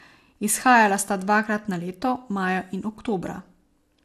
Izhajala sta dvakrat na leto, maja in oktobra.